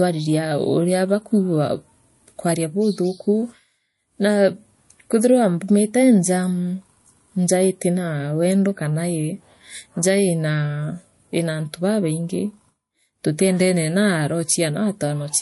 uria bakwigua kwaria buuthuku naa kwithirwa mbumite njaa njaa itina wendo kana ii njaa inaa antu babaingi tutiendene naarochia naatanochia